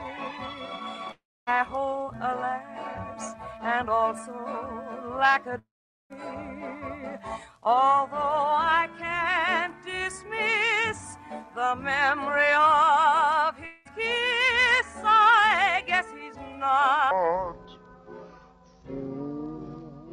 Hi ho, alas, and also lack a Although I can't dismiss the memory of his kiss, I guess he's not